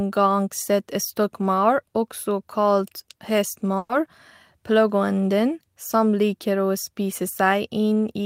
gang sett stokkmaur, også kalt hestemaur, plageånden som liker å spise seg inn